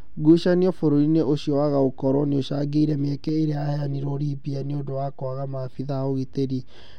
Ngũcanio bũrũri-inĩ ũcio waga gũkorwo nĩicangĩirie mĩeke ĩrĩa yaheanirwo Libya nĩũndũ wa kwaga maabitha a ũgitĩri,